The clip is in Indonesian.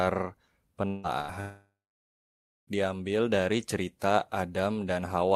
penelaahan diambil dari cerita Adam dan Hawa